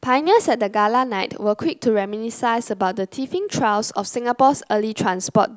pioneers at the Gala night were quick to reminisce about the teething trials of Singapore's early transport